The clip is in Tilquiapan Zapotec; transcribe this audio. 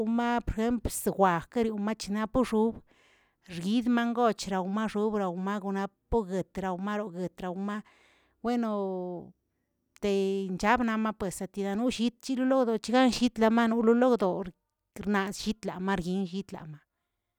riomapr jemprs kwakirowmach na poxoꞌo xyid mangoch rawma xobraw xaw magonat poguetr drawmaroguet trawna, bueno teichabnama pues atiaunushitchi lodochganllit lamano loloꞌdor rnaꞌashit lamarchinllit lama.